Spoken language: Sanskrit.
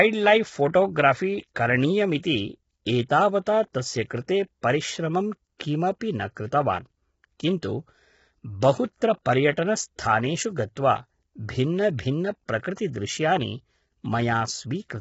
वैल्ड्लैफ् फोटोग्राफि करणीयमिति एतावता तस्य कृते परिश्रमं किमपि न कृतवान् किन्तु बहुत्र पर्यटनस्थानेषु गत्वा भिन्नभिन्न प्रकृति दृश्यानि मया स्वीकृतानि